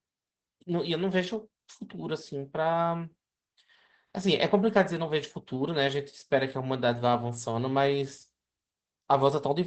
não- e eu não vejo futuro, assim, pra. Assim, é complicado dizer não vejo futuro, né? A gente espera que a humanidade vá avançando, mas a volta tão